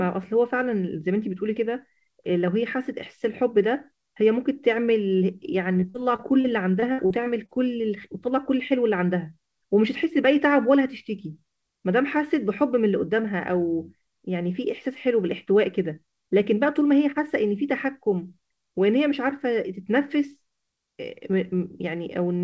اصل هو فعلا زي ما انت بتقولي كده إيه، لو هي حست احساس الحب ده هي ممكن تعمل يعني تطلع كل اللي عندها وتعمل كل الخ- وتطلع كل الحلو اللي عندها ومش هتحس باي تعب ولا هتشتكي ما دام حست بحب من اللي قدامها او يعني في احساس حلو بالاحتواء كده لكن بقى طول ما هي حاسه ان في تحكم وان هي مش عارفه تتنفس إيه، م- م- يعني او ان